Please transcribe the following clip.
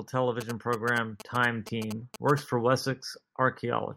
television programme "Time Team" works for Wessex Archaeology.